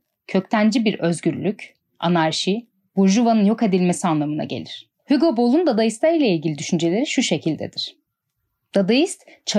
köktenci bir özgürlük, anarşi, burjuvanın yok edilmesi anlamına gelir. Hugo Ball'un Dadaistler ile ilgili düşünceleri şu şekildedir. Dadaist,